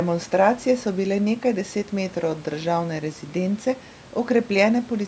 Demonstracije so bile nekaj deset metrov od državne rezidence, okrepljene